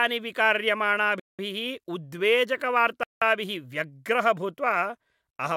विकार्यमाणाभिः उद्वेजकवार्ताभिः व्यग्रः भूत्वा अहं